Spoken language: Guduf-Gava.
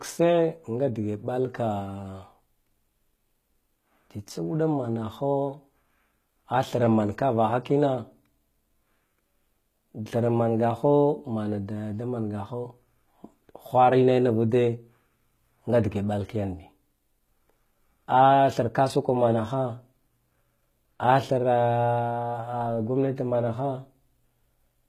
kakse nga dige ɗalaka tsitsa manaho a thre man kavaha kina thra mangaho manada da mangaho hwari ne nivude ngaɗe ɗalak yan bi a thar kasuka manaha a thraa aa gomneh manaha